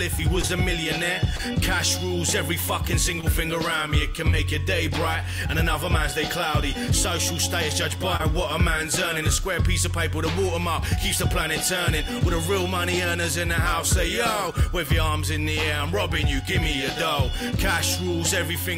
if he was a millionaire? Cash rules every fucking single thing around me. It can make your day bright and another man's they cloudy. Social status judged by what a man's earning. A square piece of paper with a watermark keeps the planet turning. With the real money earners in the house say, yo, with your arms in the air, I'm robbing you, give me your dough. Cash rules everything